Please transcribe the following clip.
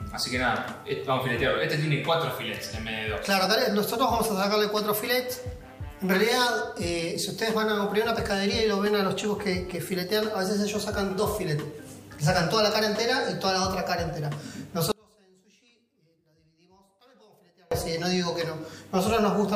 así que nada, eh, vamos a filetearlo. Este tiene cuatro filetes en vez de dos. Claro, nosotros vamos a sacarle cuatro filetes. En realidad, eh, si ustedes van a una pescadería y lo ven a los chicos que, filetean, a veces ellos sacan dos filetes. sacan toda la cara entera y toda la otra cara entera. Nosotros sí, no digo que no. Nosotros nos gusta